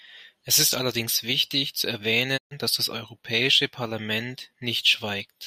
Es ist allerdings wichtig zu erwähnen, dass das Europäische Parlament nicht schweigt.